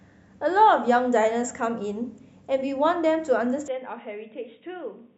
a lot of young diners come in and we want them to understand our heritage too